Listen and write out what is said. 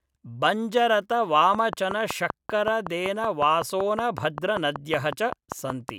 बञ्जरतवामचनशक्करदेनवासोनभद्रनद्यः च सन्ति